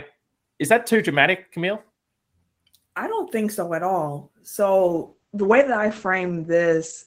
is that too dramatic, Camille? I don't think so at all. So the way that I frame this